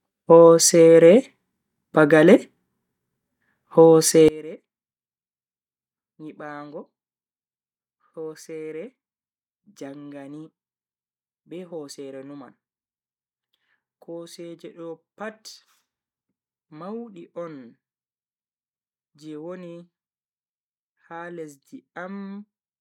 Hoseere bagale, hoseere, nyibango, hoseere jangani be hoseere numan. koseje do pat maudi on je woni ha lesdi am